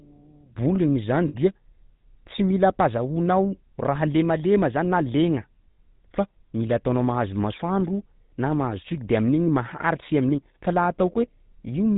bolony zany dia tsy mila ampazahoanao raha lemalema zany na legna fa mila ataonao mahazo masoandro na mahazo jilo de amin'igny maharitsy i amin'igny fa laha ataoko hoe io